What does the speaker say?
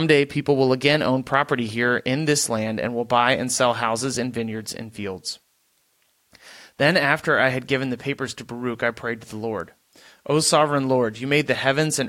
Someday people will again own property here in this land and will buy and sell houses and vineyards and fields. Then, after I had given the papers to Baruch, I prayed to the Lord. O sovereign Lord, you made the heavens and